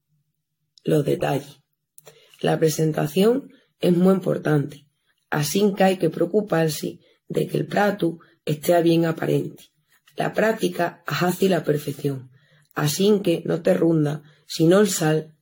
los detallis. La presentación es mu emportanti, assín qu'ai que precupal-si de que'l pratu estea bien aparenti. La prática hazi la perfeción, assinque no te rundas si no sal